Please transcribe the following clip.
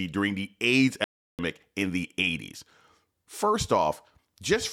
during the AIDS epidemic in the 80s. First off, just